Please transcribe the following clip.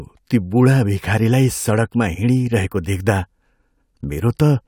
ती बुढा भिखारीलाई सडकमा हिँडिरहेको देख्दा मेरो त